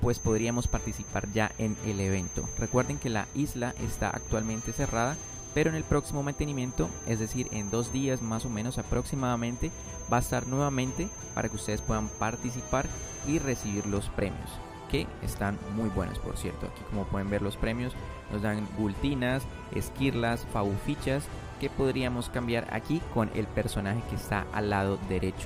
pues podríamos participar ya en el evento. Recuerden que la isla está actualmente cerrada, pero en el próximo mantenimiento, es decir, en dos días más o menos aproximadamente, va a estar nuevamente para que ustedes puedan participar y recibir los premios que están muy buenas, por cierto. Aquí, como pueden ver, los premios nos dan gultinas, esquirlas, fichas que podríamos cambiar aquí con el personaje que está al lado derecho,